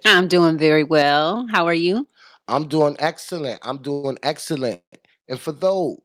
I'm doing very well. How are you? I'm doing excellent. I'm doing excellent. And for those